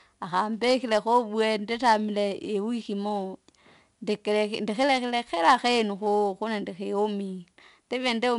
akambikile kubwende nditamile iwiki moja. Ndikireki- ndikerekere kira kinu kuu kune ndikiumile, ndive ndiumile